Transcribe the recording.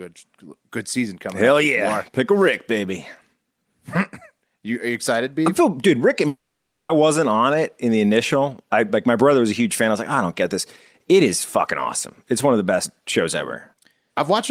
good good season coming. Hell up. yeah, pick a Rick, baby. You are you excited, B? I feel, dude. Rick and wasn't on it in the initial. I like my brother was a huge fan. I was like, I don't get this. It is fucking awesome. It's one of the best shows ever. I've watched